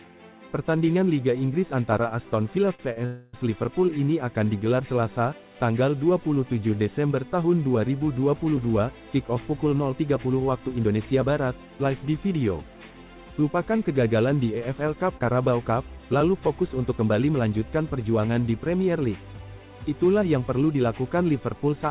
Pertandingan Liga Inggris antara Aston Villa vs Liverpool ini akan digelar Selasa, tanggal 27 Desember tahun 2022, kick-off pukul 03.30 waktu Indonesia Barat, live di video. Lupakan kegagalan di EFL Cup Carabao Cup, lalu fokus untuk kembali melanjutkan perjuangan di Premier League. Itulah yang perlu dilakukan Liverpool